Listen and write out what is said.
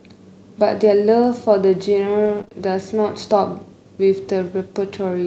but their love for the genre does not stop with the repertoire